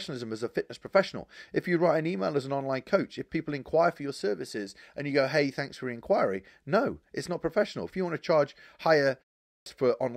professionalism as a fitness professional. If you write an email as an online coach, if people inquire for your services and you go, hey, thanks for your inquiry, no, it's not professional. If you want to charge higher price for online